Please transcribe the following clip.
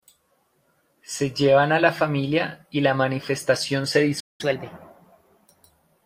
Se llevan a la familia y la manifestación se disuelve.